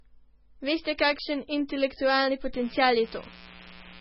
Veste, kakšen intelektualni potencial je to!